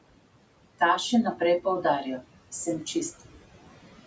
Ta še naprej poudarja: 'Sem čist.